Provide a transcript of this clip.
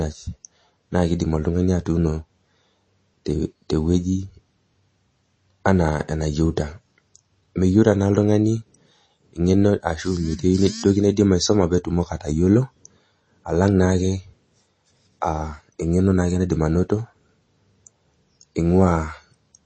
naa keidim oltung'ani atuuno tewueji anaa enayeuta, meyeuta naa oltung'ani eng'eno ashu metii toki naidim aisoma pee tumoki atayiolo alang naa ake eng'eno naidim ainoto eing'ua